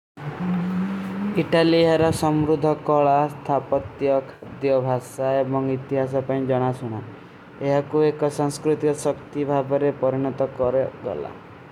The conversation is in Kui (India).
ଇତଲିଯାରା ସମ୍ରୁଧା କଲା, ସ୍ଥାପତ୍ଯା, ଖାଧ୍ଯା ଭାସା ଏବଂଗ ଇତିଯା ସବେଂ ଜନା ସୁନା। ଯହାଁ କୋ ଏକ ଶଂସ୍କୃତିଯା ସକ୍ତି ଭାଵରେ ପରଣତ କରେ ଗଲା।